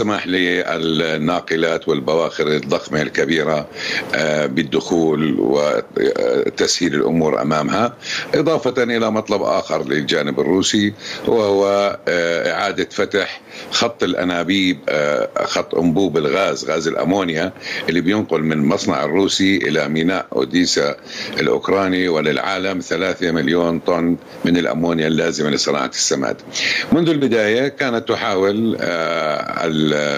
والسماح للناقلات والبواخر الضخمه الكبيره آه، بالدخول وتسهيل الامور امامها اضافه الى مطلب اخر للجانب الروسي وهو آه، اعاده فتح خط الانابيب آه، خط انبوب الغاز غاز الامونيا اللي بينقل من مصنع الروسي الى ميناء اوديسا الاوكراني وللعالم 3 مليون طن من الامونيا اللازمه لصناعه السماد. منذ البدايه كانت تحاول آه،